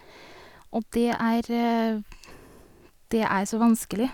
Og det er v det er så vanskelig.